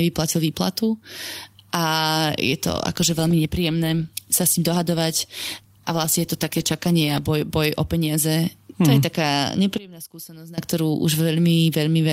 nevyplatil výplatu a je to akože veľmi nepríjemné sa s ním dohadovať a vlastne je to také čakanie a boj, boj o peniaze. Hmm. To je mhm. taká nepríjemná skúsenosť, na ktorú už veľmi, veľmi,